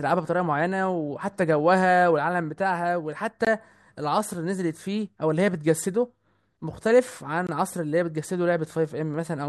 بطريقة معينة وحتى جوها والعالم بتاعها وحتى العصر اللي نزلت فيه أو اللي هي بتجسده مختلف عن عصر اللي هي بتجسده لعبة 5 ام مثلا أو